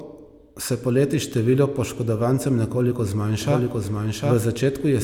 se poleti število poškodovancev nekoliko zmanjša, v začetku